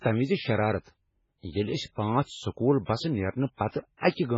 تمہ وز شرارتھ، ییٚلہ أسۍ پانٛژ سکول بس نیرنہٕ پتہٕ اکہ